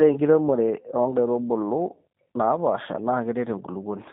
enkiremore oo nkaitumulu naapasha na keret enkulupuoni